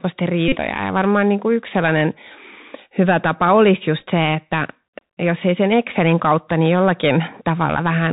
helposti riitoja. Ja varmaan niinku yksi sellainen hyvä tapa olisi just se, että jos ei sen Excelin kautta, niin jollakin tavalla vähän